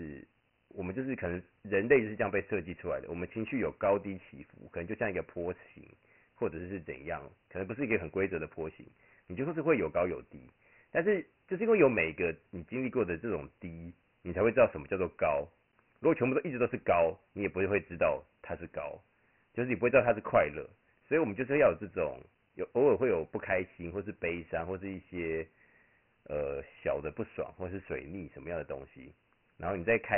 是我们就是可能人类就是这样被设计出来的，我们情绪有高低起伏，可能就像一个坡形，或者是是怎样，可能不是一个很规则的坡形，你就说是会有高有低。但是就是因为有每一个你经历过的这种低，你才会知道什么叫做高。如果全部都一直都是高，你也不会知道它是高，就是你不会知道它是快乐。所以，我们就是要有这种有偶尔会有不开心，或是悲伤，或是一些呃小的不爽，或是水逆什么样的东西。然后你在开